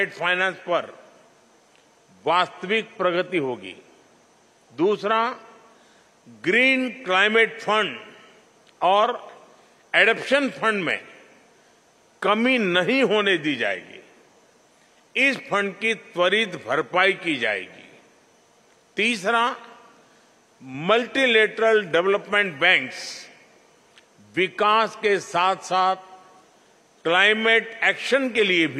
finance पर वास्तविक प्रगति होगी दूसरा ग्रीन क्लाइमेट फंड और एडप्शन फंड में कमी नहीं होने दी जाएगी इस फंड की त्वरित भरपाई की जाएगी तीसरा मल्टीलेटरल डेवलपमेंट बैंक्स विकास के साथ साथ क्लाइमेट एक्शन के लिए